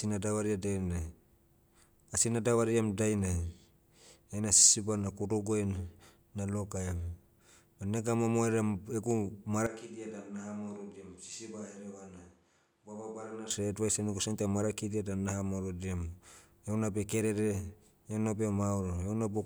nadavaria dainai- asi nadavariam dainai, ena sisiba na kudoguai, na lokaiam. Ban nega momo haida egu marakidia dan naha maorodiam sisiba herevana, vava badana seh advise enigu same time marakidia dan naha maorodiam, heuna beh kerere, heuna beh maoro. Heuna